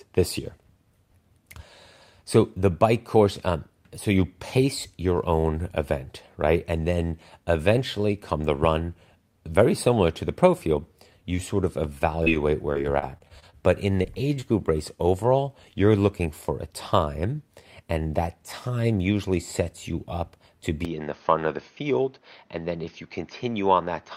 this year. So the bike course, um, so you pace your own event, right? And then eventually come the run, very similar to the pro field, you sort of evaluate where you're at. But in the age group race overall, you're looking for a time, and that time usually sets you up to be in the front of the field. And then if you continue on that time,